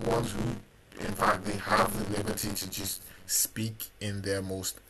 ones who, in fact, they have the liberty to just speak in their most